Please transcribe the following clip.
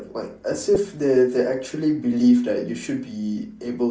like as if they they actually believe that you should be able